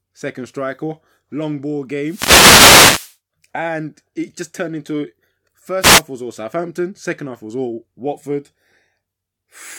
second striker, long ball game, and it just turned into first half was all Southampton, second half was all Watford.